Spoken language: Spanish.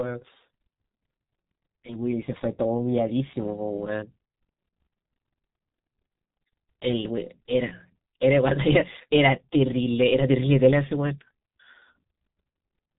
weón. El Willy se fue todo humilladísimo, po, weón. El we- era, era cuando era, era terrible, era terrible de ese weón.